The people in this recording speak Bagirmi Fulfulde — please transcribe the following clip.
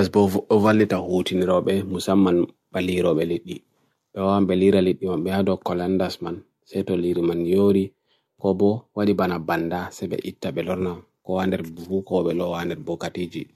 bo overlita hootin robe musaman bali robe lidi. Dwa bali robe lidi mambe hado kolandas man seto lidi man yori ko bo wadibana banda sebe ita belorna. Ko ande bo ko belor, ande bo katiji.